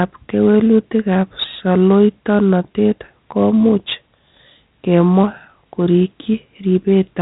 kewelutikab soloitonotet, komuch kemwa kerikyi ribetan